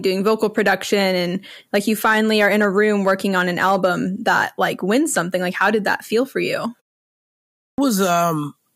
doing vocal production, and like you finally are in a room working on an album that like wins something? Like, how did that feel for you? was, um,